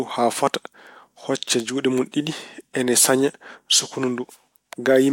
haa fota. Hocca juuɗe mun ɗiɗi ine caña sukkundu ndu. Ga, yimɓe